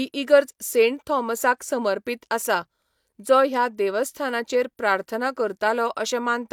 इगर्ज सेंट थॉमसाक समर्पित आसा, जो ह्या देवस्थानाचेर प्रार्थना करतालो अशें मानतात.